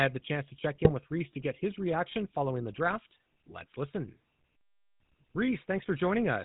had the chance to check in with Reese to get his reaction following the draft. Let's listen. Reese, thanks for joining us.